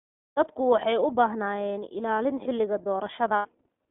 Dadku waxay u baahnaayeen ilaalin xilliga doorashada.